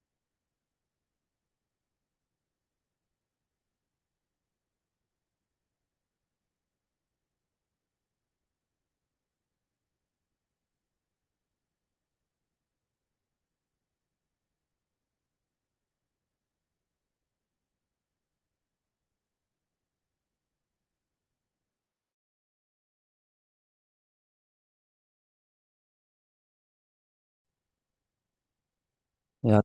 Ja,